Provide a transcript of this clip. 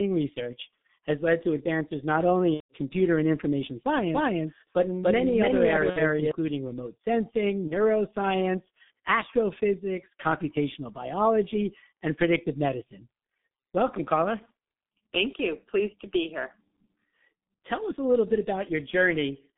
research has led to advances not only computer and information science, but in many other areas, including remote sensing, neuroscience, astrophysics, computational biology, and predictive medicine. Welcome, Carla. Thank you. Pleased to be here. Tell us a little bit about your journey